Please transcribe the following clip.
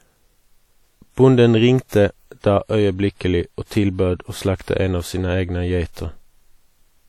Bonden ringte da øyeblikkelig og tilbød å slakte en av sine egne geiter.